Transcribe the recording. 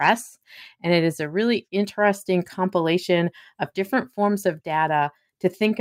Press, and it is a really interesting compilation of different forms of data to think